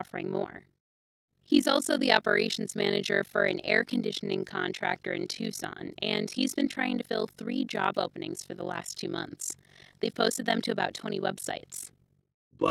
offering more. He's also the operations manager for an air conditioning contractor in Tucson, and he's been trying to fill three job openings for the last two months. They've posted them to about 20 websites. But